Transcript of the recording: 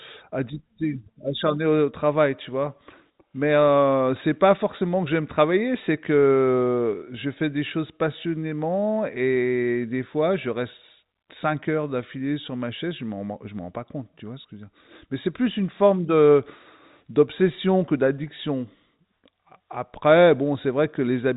addicté, acharné au travail, tu vois? Mais euh, c'est pas forcément que j'aime travailler, c'est que je fais des choses passionnément et des fois je reste 5 heures d'affilée sur ma chaise, je m'en je m'en rends pas compte, tu vois ce que je veux dire? Mais c'est plus une forme de d'obsession que d'addiction. Après, bon, c'est vrai que les